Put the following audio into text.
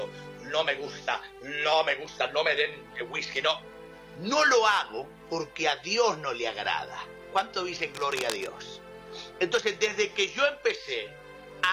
no me gusta, no me gusta, no me den whisky, no. No lo hago porque a Dios no le agrada. ¿Cuánto dicen gloria a Dios? Entonces, desde que yo empecé